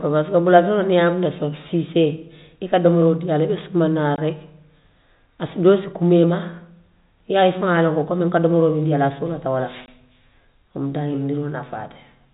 parisek bulafeŋo, niŋ i ye a bula kosiisee i ka doofeŋo dii a la, i be sumaŋ na la rek a se doo se kuma i ma? I faŋo ye a loŋ ko n ka domoroo miŋ diyaa la asoolata wo le la, wo mu daañindiroo nafaa ti miŋ diyaa